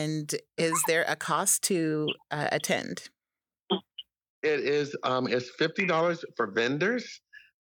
is there a cost to uh, attend? It is um, it's $50 for vendors,